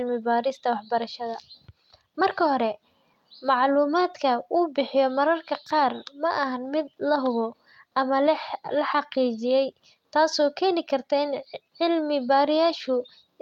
cilmi-baarista waxbarashada. Marka hore, macluumaadka uu bixiyo mararka qaar ma aha mid la hubo ama la xaqiijiyay, taasoo keeni karta in cilmi-baarayaashu